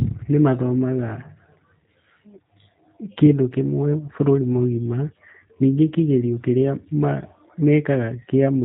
nĩ mathomaga kĩndũ kĩmwe bũrũri míĩgima, ningĩ kĩgerio kĩrĩa mekaga kĩa